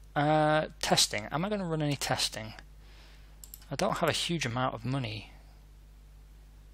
Uh, testing. Am I going to run any testing? I don't have a huge amount of money.